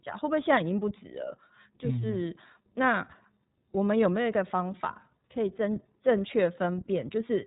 家，会不会现在已经不止了？就是那我们有没有一个方法可以正正确分辨？就是